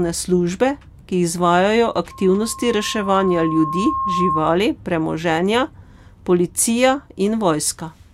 službe, ki izvajajo aktivnosti reševanja ljudi, živali, premoženja, policija in vojska.